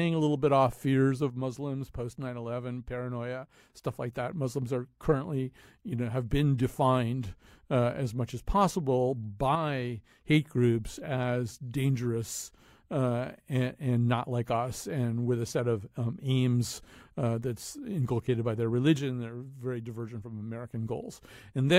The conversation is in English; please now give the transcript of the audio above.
a little bit off fears of Muslims post 9 11, paranoia, stuff like that. Muslims are currently, you know, have been defined uh, as much as possible by hate groups as dangerous uh, and, and, not like us and with a set of um, aims uh, that's inculcated by their religion that are very divergent from American goals. And